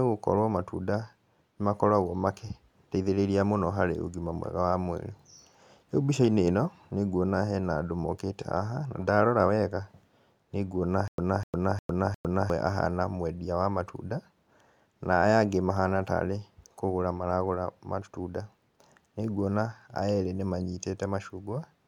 gũkorwo matunda nĩmakoragwo magĩteithĩrĩria mũno harĩ ũgima mwega wa mwĩrĩ. Rĩu mbica-inĩ ĩno nĩnguona hena andũ mokĩte haha. Na ndarora haha nĩ nguona ũmwe ahana ta mwendia wa matunda, na aya angĩ mahana ta arĩ kũgũra maragũra matunda. Nĩnguona aya erĩ nĩmanyitĩte macungwa,